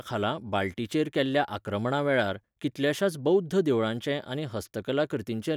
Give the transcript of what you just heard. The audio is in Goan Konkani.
बाल्टीचेर केल्ल्या आक्रमणावेळार, कितल्याशाच बौद्ध देवळांचें आनी हस्तकलाकृतिंचें